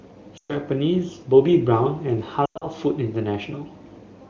Schweppes Bobbi Brown and Halal Food International